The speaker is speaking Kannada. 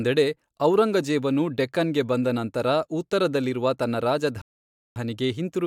ಔರಂಗಜೇಬನು ಡೆಕ್ಕನ್ಗೆ ಬಂದ ನಂತರ ಉತ್ತರದಲ್ಲಿರುವ ತನ್ನ ರಾಜಧಾನಿಗೆ